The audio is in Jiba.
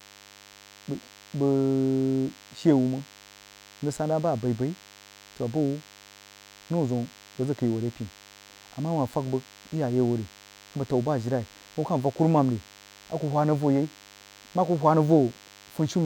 bəg shee wuh mang mrig sahh nah bah abai-bai toh buh woh a nou zəun bəg zəg kəi wuh are puni ama amah fag bəg iyaye wuh ri abəg tag wuh bi ajilai wuh kah vak kuruman ri a kuh wha nang vo yai nang a kuh uha nəng voh funshumen